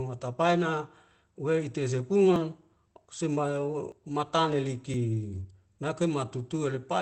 hatapae na uwei teze pungung aku smelau matane liki nake matutua lepai